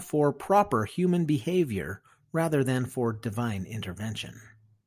for proper human behaviour, rather than for divine intervention.